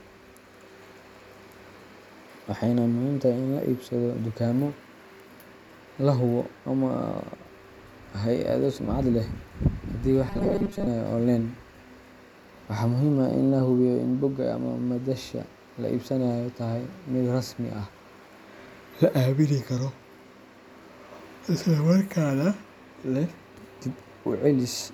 waxayna muhiim tahay in laga iibsado dukaamo la hubo ama hay’ado sumcad leh. Haddii wax laga iibsanayo onleen, waxaa muhiim ah in la hubiyo in bogga ama madasha laga iibsanayo ay tahay mid rasmi ah, la aamini karo, isla markaana leh dib u eegis